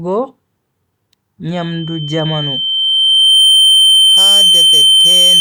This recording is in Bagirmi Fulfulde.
nyamdu jamanu ha defetendu.